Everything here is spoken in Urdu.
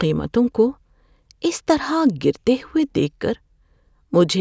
قیمتوں کو اس طرح گرتے ہوئے دیکھ کر مجھے